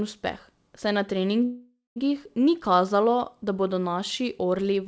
uspeh, saj na treningih ni kazalo, da bodo naši orli